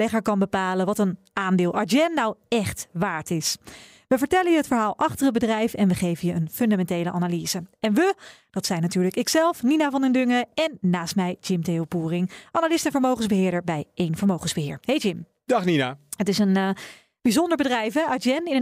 belegger kan bepalen wat een aandeel Argent nou echt waard is. We vertellen je het verhaal achter het bedrijf en we geven je een fundamentele analyse. En we, dat zijn natuurlijk ikzelf, Nina van den Dungen en naast mij Jim Theo Poering, analist en vermogensbeheerder bij Eén Vermogensbeheer. Hey Jim. Dag Nina. Het is een eh, bijzonder bedrijf, hè, Argen, in een